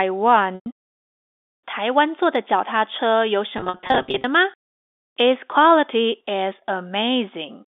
Taiwan。台湾做的脚踏车有什么特别的吗？Its quality is amazing.